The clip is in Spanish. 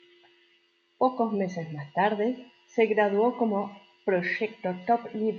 Pocos meses más tarde, se graduó como proyecto "top-level".